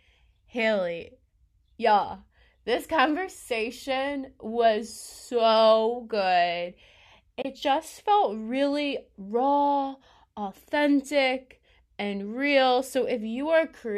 Hailey. Y'all, this conversation was so good. It just felt really raw, authentic, and real. So if you are